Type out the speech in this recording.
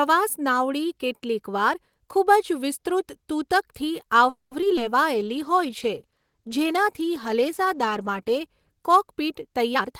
પ્રવાસ નાવડી કેટલીકવાર ખૂબ જ વિસ્તૃત તૂતકથી આવરી લેવાયેલી હોય છે જેનાથી હલેસાદાર માટે 'કૉકપિટ' તૈયાર